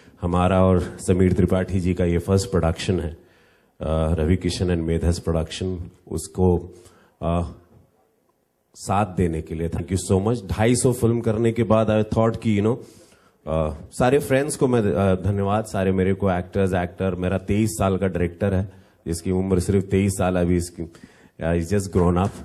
हमारा और समीर त्रिपाठी जी का ये फर्स्ट प्रोडक्शन है रवि किशन एंड मेधस प्रोडक्शन उसको आ, साथ देने के लिए थैंक यू सो मच ढाई सौ फिल्म करने के बाद आई थॉट कि यू नो सारे फ्रेंड्स को मैं धन्यवाद सारे मेरे को एक्टर्स एक्टर मेरा तेईस साल का डायरेक्टर है जिसकी उम्र सिर्फ तेईस साल अभी इसकी इज जस्ट ग्रोन